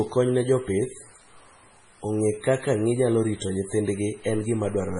kony ne jopith ong'e kaka ginyalo rito nyithindgi en gima dwarore